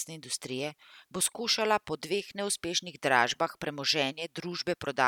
mesne industrije, bo skušala po dveh neuspešnih dražbah premoženje družbe